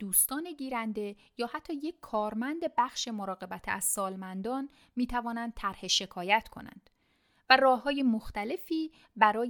دوستان گیرنده یا حتی یک کارمند بخش مراقبت از سالمندان می توانند طرح شکایت کنند و راه های مختلفی برای